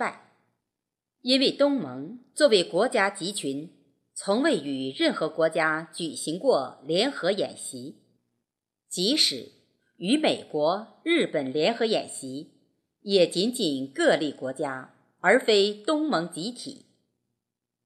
败，因为东盟作为国家集群，从未与任何国家举行过联合演习，即使。与美国、日本联合演习，也仅仅个例国家，而非东盟集体。